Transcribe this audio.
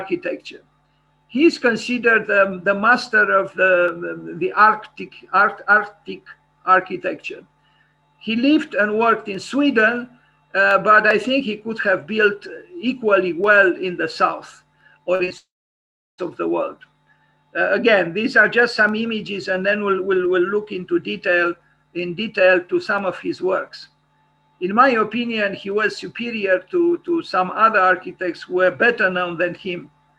architecture. He is considered um, the master of the, the Arctic, Arctic architecture. He lived and worked in Sweden, uh, but I think he could have built equally well in the South or in of the world. Uh, again, these are just some images, and then we'll, we'll, we'll look into detail in detail to some of his works. In my opinion, he was superior to, to some other architects who were better known than him.